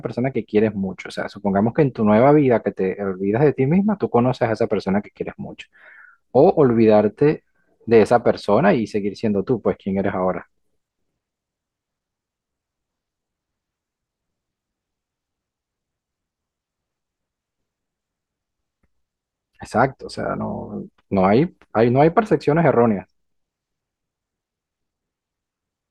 persona que quieres mucho, o sea, supongamos que en tu nueva vida que te olvidas de ti misma, tú conoces a esa persona que quieres mucho. O olvidarte de esa persona y seguir siendo tú, pues, quien eres ahora. Exacto, o sea, no, no hay, hay, no hay percepciones erróneas.